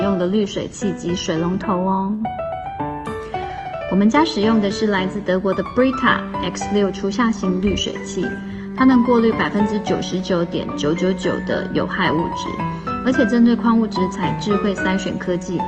用的滤水器及水龙头哦。我们家使用的是来自德国的 Brita X 六厨下型滤水器，它能过滤百分之九十九点九九九的有害物质，而且针对矿物质采智慧筛选科技，